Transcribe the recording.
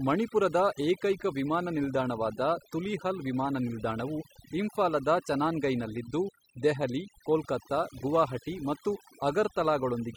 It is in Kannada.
ಮಣಿಪುರದ ಏಕೈಕ ವಿಮಾನ ನಿಲ್ದಾಣವಾದ ತುಲೀಹಲ್ ವಿಮಾನ ನಿಲ್ದಾಣವು ಇಂಫಾಲದ ಚನಾನ್ಗೈನಲ್ಲಿದ್ದು, ದೆಹಲಿ, ಕೋಲ್ಕತ್ತಾ, ಗುವಾಹಟಿ ಮತ್ತು ಅಗರ್ತಲಾಗಳೊಂದಿಗೆ